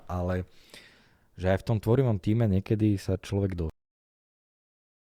Aha. ale že aj v tom tvorivom týme niekedy sa človek